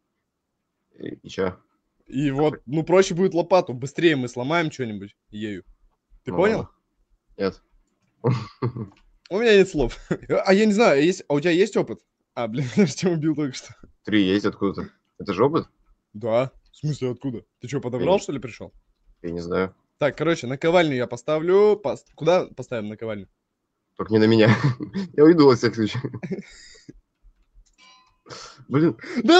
И, чё? И вот, ну проще будет лопату. Быстрее мы сломаем что-нибудь ею. Ты ну понял? Нет. У меня нет слов. А я не знаю, есть, а у тебя есть опыт? А, блин, я тебя убил только что. Три есть откуда-то. Это же опыт? Да. В смысле, откуда? Ты что, подобрал, что ли, пришел? Я не знаю. Так, короче, наковальню я поставлю. Пос... Куда поставим наковальню? Только не на меня. я уйду, во всяком случае. Блин. Да